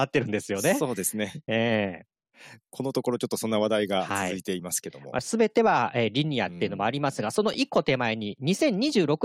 ってるんですよね。そうですね。ええーこのところちょっとそんな話題が続いていますけども。す、はい、べ、ては、えー、リニアっていうのもありますが、うん、その一個手前に2026